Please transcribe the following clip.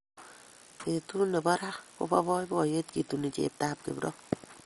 Betut nebo ra koba boiboiyet, kituni cheptab kiprop